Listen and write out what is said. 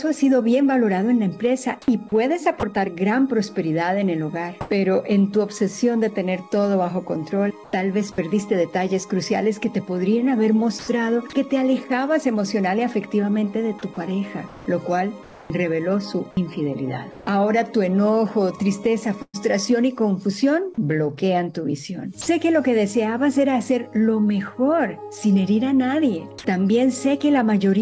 ha sido bien valorado en la empresa y puedes aportar gran prosperidad en el hogar, pero en tu obsesión de tener todo bajo control, tal vez perdiste detalles cruciales que te podrían haber mostrado que te alejabas emocional y afectivamente de tu pareja, lo cual reveló su infidelidad. Ahora tu enojo, tristeza, frustración y confusión bloquean tu visión. Sé que lo que deseabas era hacer lo mejor, sin herir a nadie. También sé que la mayoría